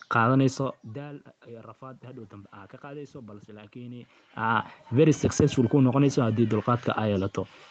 qadaneyso daal iyo rafad aad hadow dambe kaqadeyso balse lakini aa very succesiful kunoqoneyso hadi dulqadka aad yelato,